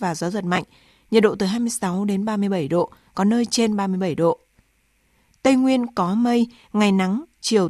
và gió giật mạnh, nhiệt độ từ 26 đến 37 độ, có nơi trên 37 độ. Tây Nguyên có mây, ngày nắng, chiều